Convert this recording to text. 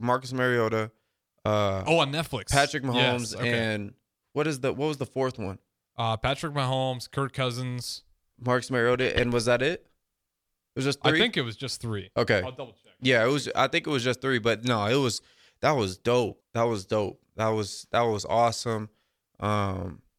Marcus Mariota. Uh, oh, on Netflix, Patrick Mahomes yes, okay. and what is the what was the fourth one? Uh, Patrick Mahomes, Kirk Cousins, Marcus Mariota, and was that it? It was just three. I think it was just three. Okay, I'll double check. Yeah, it was. I think it was just three, but no, it was that was dope. That was dope. That was that was awesome. Um,